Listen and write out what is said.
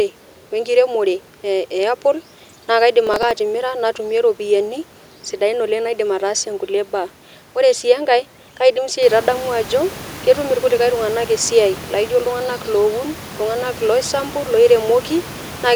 enkiremore ee e apple naa kaidim ake atimira natunie ropiani sidain oleng naidim ataasie nkulie baa, ore sii enkae kaidim sii aitadamu ajo ketum irkulikae esiai, laijo iltung'anak lowun, iltung'anak loisambu, loiremoki naa